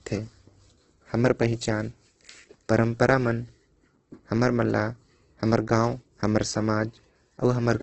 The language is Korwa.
ऐ हमर पहचान होथे ऐ हमन ला हमर समाज संस्कृति। परिवार अउ हमन